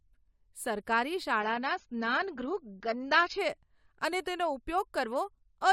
સરકારી શાળાના સ્નાનગૃહ ગંદા છે અને તેનો ઉપયોગ કરવો